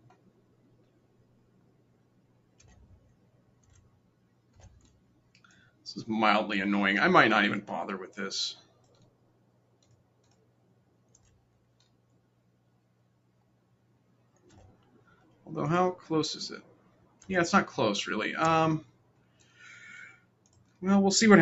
This is mildly annoying. I might not even bother with this. Although, how close is it? Yeah, it's not close, really. Um, well, we'll see what